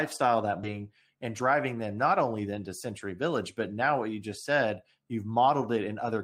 lifestyle that marketing and driving them not only then to century village but now what you just said you've modeled it in other